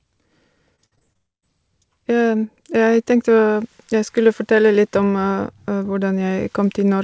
Jeg tenkte å jeg skulle fortelle litt om hvordan jeg kom til